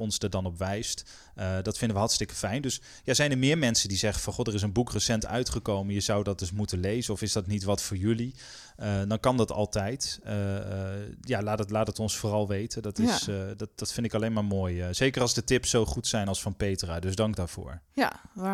ons er dan op wijst. Eh, dat vinden we hartstikke fijn. Dus ja, zijn er meer mensen die zeggen van god, er is een boek recent uitgekomen. Je zou dat dus moeten lezen. Of is dat niet wat voor jullie? Eh, dan kan dat altijd. Eh, ja, laat het, laat het ons vooral weten. Dat, is, dat, dat vind ik alleen maar mooi. zeker als de tips zo goed zijn als van Petra. Dus dank daarvoor. Ja, daar